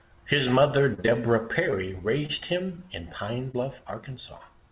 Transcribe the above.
His mother Deborah Perry raised him in Pine Bluff, Arkansas.